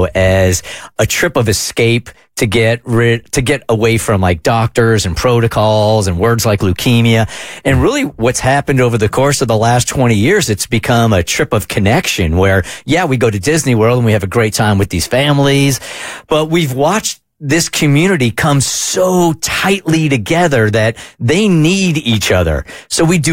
as a trip of escape to get rid to get away from like doctors and protocols and words like leukemia and really what's happened over the course of the last 20 years it's become a trip of connection where yeah we go to Disney World and we have a great time with these families but we've watched this community comes so tightly together that they need each other. So we do